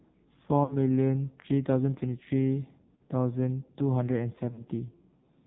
four million three thousand twenty three thousand two hundred and seventy